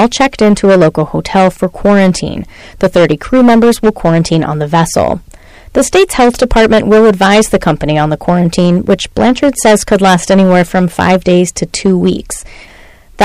checked into a local hotel for quarantine the 30 crew members will quarantine on the vessel the state's health department will advise the company on the quarantine, which Blanchard says could last anywhere from five days to two weeks.